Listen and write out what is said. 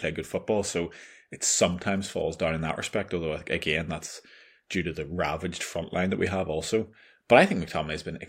play good football. So it sometimes falls down in that respect. Although again, that's due to the ravaged front line that we have also. But I think McTominay has been